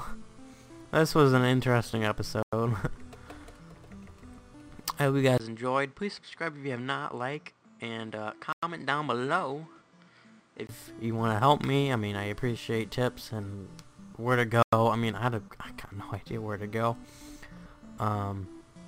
this was an interesting episode. I hope you guys enjoyed. Please subscribe if you have not, like, and uh, comment down below if you want to help me. I mean, I appreciate tips and where to go. I mean, I, had a, I got no idea where to go. Um,